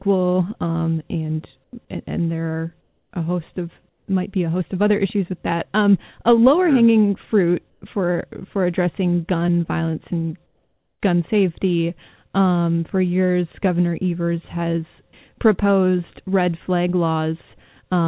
equal, um, and and there are a host of might be a host of other issues with that. Um, a lower hanging fruit for for addressing gun violence and gun safety. Um, for years, Governor Evers has proposed red flag laws,